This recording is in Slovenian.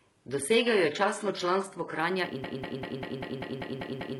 Dosegel je častno članstvo Kranja in